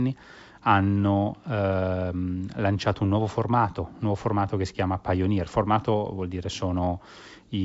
hanno ehm, lanciato un nuovo formato, un nuovo formato che si chiama Pioneer. Formato vuol dire sono i,